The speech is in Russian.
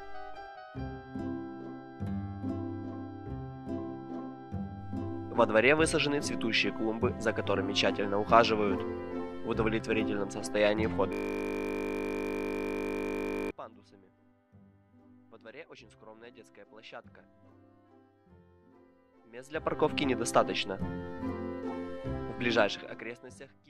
Во дворе высажены цветущие клумбы, за которыми тщательно ухаживают. В удовлетворительном состоянии входы пандусами. Во дворе очень скромная детская площадка. Мест для парковки недостаточно, в ближайших окрестностях